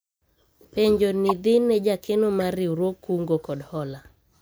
penjo ni dhine jakeno mar riwruog kungo kod hola